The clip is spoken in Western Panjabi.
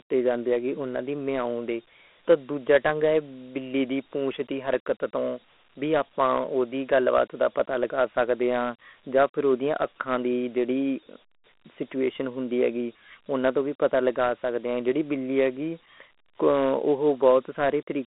برتے جاندے ہے گی۔ تاں دوجھا ڈھنگ ہے بلی دی پُچھ دی حرکت توں جی او دی گل واتّی پتہ لا سکدو۔ جا پھر او دیاں اکھاں دا جیہڑا سٹیوَنسن ہوندی ہے گی اوہناں توں وی پتہ لا سکدو۔ جیڑی بلی ہے گی او بہوت سارے طریقیاں